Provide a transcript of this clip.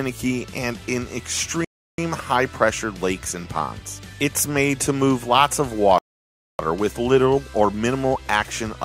finicky and in extreme high pressure lakes and ponds. It's made to move lots of water with little or minimal action